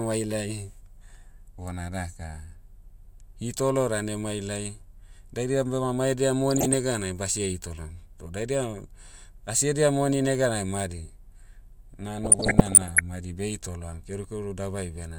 emailai, bona daka, hitolo dan emailai. Daidia bema mai edia moni neganai basie hitolom. Toh daidia, asi edia moni neganai madi, na hanoboina na madi behitoloa. Kerukeru dabai bena,